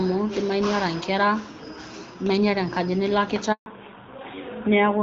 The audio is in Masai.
amu idimayu niata inkera, niyata enkaji nilakita neeku